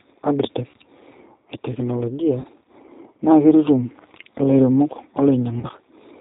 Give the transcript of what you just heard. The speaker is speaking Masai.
Agri tech eteknologia naa kitutum ilairemok olanyiankak,